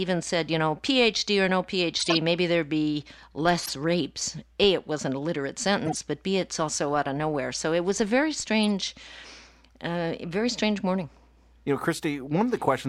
even said, you know, PhD or no PhD, maybe there'd be less rapes. A, it was an illiterate sentence, but B, it's also out of nowhere. So it was a very strange, uh, very strange morning. You know, Christie, one of the questions